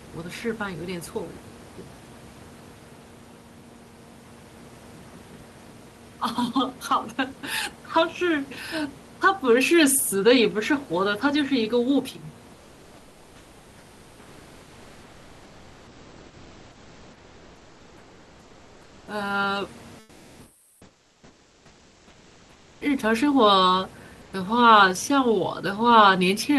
我的示范有点错误。哦，好的，它是它不是死的，也不是活的，它就是一个物品。呃，日常生活的话，像我的话，年轻